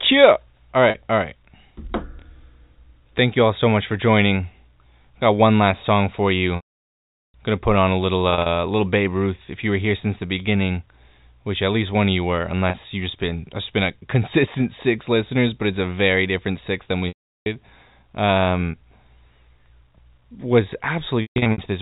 yeah. All right, all right. Thank you all so much for joining. Got one last song for you. gonna put on a little, uh, little Babe Ruth. If you were here since the beginning, which at least one of you were, unless you just been, just been a consistent six listeners, but it's a very different six than we started. Um, was absolutely jamming to this